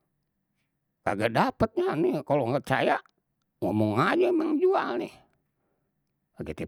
kagak dapet nyak nih kalau nggak caya ngomong aje ma yang jualnye, kite